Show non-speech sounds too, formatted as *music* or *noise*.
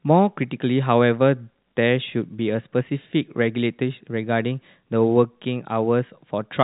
more critically however there should be a specific *unintelligible* regarding the working hours for truck